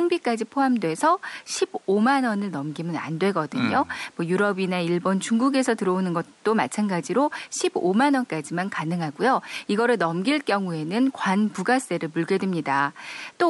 배송비까지 포함돼서 15만 원을 넘기면 안 되거든요. 음. 뭐 유럽이나 일본, 중국에서 들어오는 것도 마찬가지로 15만 원까지만 가능하고요. 이거를 넘길 경우에는 관 부가세를 물게 됩니다. 또